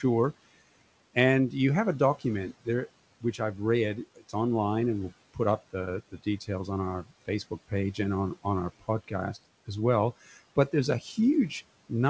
sure. And you have a document there, which I've read, it's online, and we'll put up the, the details on our Facebook page and on, on our podcast as well. But there's a huge number